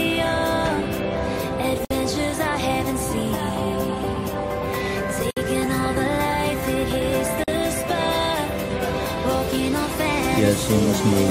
adventures I haven't seen. Taking all the life, it hits the spot. Walking my